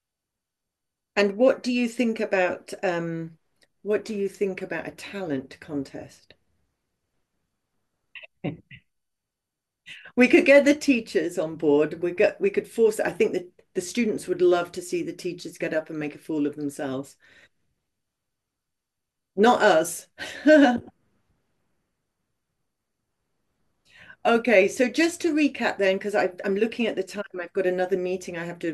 And what do you think about um, what do you think about a talent contest? We could get the teachers on board. We got we could force it. I think that the students would love to see the teachers get up and make a fool of themselves. Not us. okay, so just to recap then, because I'm looking at the time, I've got another meeting I have to